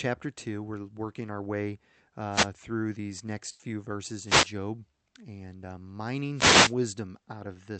chapter 2. We're working our way uh, through these next few verses in Job and uh, mining some wisdom out of